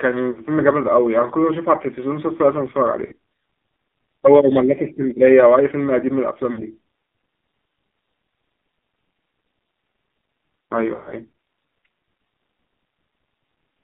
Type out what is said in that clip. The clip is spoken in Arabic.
كان فيلم جامد قوي انا يعني كل ما اشوفه على التلفزيون صدفه لازم اتفرج عليه هو وملاك اسكندريه او اي فيلم قديم من الافلام دي ايوه ايوه